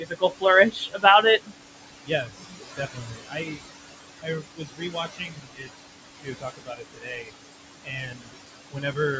musical flourish about it. Yes, mm-hmm. definitely. I I was rewatching it to talk about it today, and whenever